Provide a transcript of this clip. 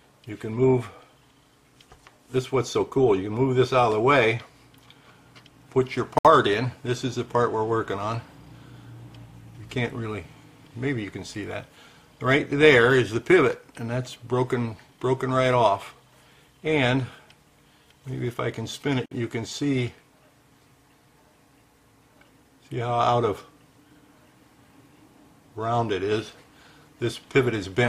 you can move this what's so cool you can move this out of the way put your part in this is the part we're working on you can't really maybe you can see that right there is the pivot and that's broken broken right off and maybe if I can spin it you can see see how out of round it is this pivot is